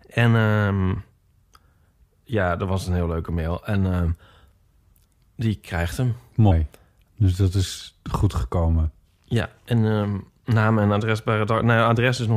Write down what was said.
En um, ja, dat was een heel leuke mail. En um, die krijgt hem. Mooi. Dus dat is goed gekomen. Ja, en um, Naam en adres bij redactie. Nou, adres is nog